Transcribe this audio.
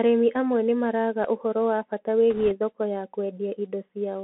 Arĩmi amwe nĩ maraga ũhoro wa bata wĩgiĩ thoko ya kũendia indo ciao